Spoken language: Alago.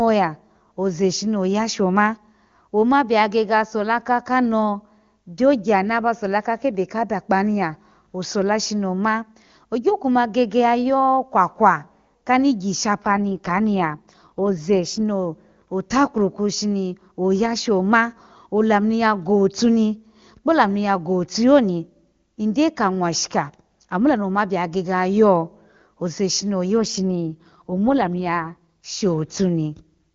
ngwa ya oze shini oya shoma, oma bio ya gege ya sola kha kano bio gya na ba sola ka ke ka bakpa niya osola nino ma ogyo kuma, yayo kwo kwo kani gishapani kani ya oze shini otekiriku shini oya sho ma olamu ni ya gotu ni kpo lumu ni ya gotu loni ny de kha nwashika ama alamu no ma bio ya gege yayo oza shini oyo shini omulah niya shotuni